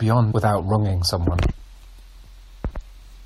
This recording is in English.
beyond without wronging some one.